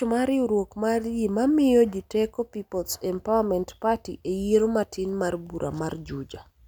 mar riwruok mar ji ma miyo ji teko Peoples Empowerment Party e yiero matin mar bura mar Juja